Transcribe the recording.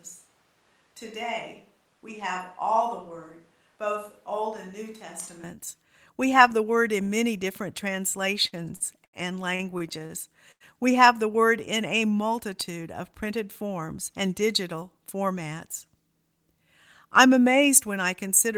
Today, we have all the Word both Old and New Testaments. We have the word in many different translations and languages. We have the word in a multitude of printed forms and digital formats. I'm amazed when I consider